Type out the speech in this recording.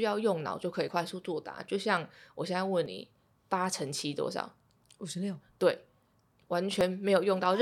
要用脑就可以快速作答，就像我现在问你八乘七多少？五十六。对。完全没有用到